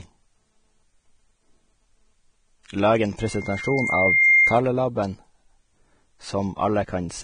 lage en presentasjon av tale-laben som alle kan se